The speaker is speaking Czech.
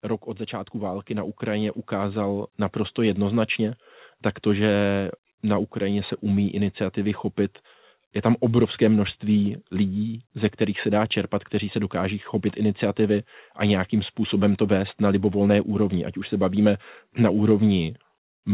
rok od začátku války na Ukrajině ukázal naprosto jednoznačně, tak to, že na Ukrajině se umí iniciativy chopit je tam obrovské množství lidí, ze kterých se dá čerpat, kteří se dokáží chopit iniciativy a nějakým způsobem to vést na libovolné úrovni, ať už se bavíme na úrovni